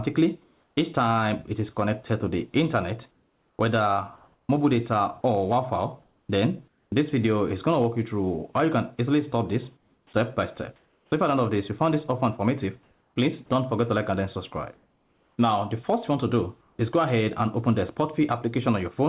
automatically, each time it is connected to the internet, whether mobile data or Wi-Fi, then this video is going to walk you through how you can easily stop this step by step. So if at the end of this, you found this offer informative, please don't forget to like and then subscribe. Now, the first you want to do is go ahead and open the Spotify application on your phone